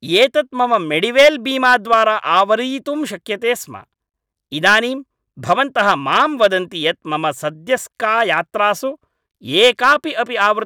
एतत् मम मेडिवेल् बीमाद्वारा आवरीतुं शक्यते स्म । इदानीं भवन्तः मां वदन्ति यत् मम सद्यस्कयात्रासु एकापि अपि आवृतः